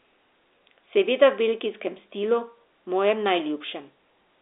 Seveda v belgijskem stilu, mojem najljubšem.